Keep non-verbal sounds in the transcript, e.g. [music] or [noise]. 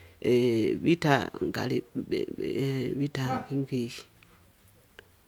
[hesitation] vita ngali mbebe [hesitation] wita [noise] kinu kiki?